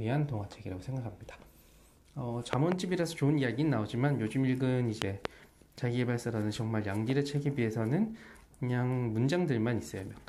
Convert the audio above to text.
위한 동화책이라고 생각합니다. 어, 잠원집이라서 좋은 이야기는 나오지만 요즘 읽은 이제 자기개발서라는 정말 양질의 책에 비해서는 그냥 문장들만 있어요 몇